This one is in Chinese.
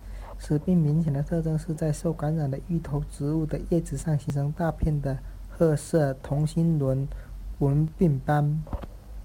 此病明显的特征是在受感染的芋头植物的叶子上形成大片的褐色同心轮纹病斑。